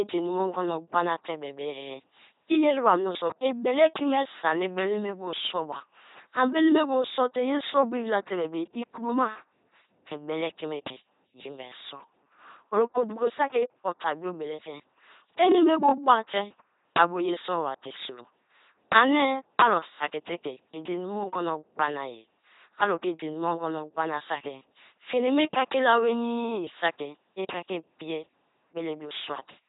edeni me ogono gbana te be be i gerima mooso ibelekime sani bele me bu so ba, ani bele me bu so te ye so biri la te be be ikroma te beleki me ke ye me so; ori ko duka saki ota blo belete; enebo bate a bo ye so ba te so ani aro sakite ke edeni mo ogono gbana ye, aro ki edeni me ogono gbana saki fini me ikake la nwenii saki ikaki biei belebio suate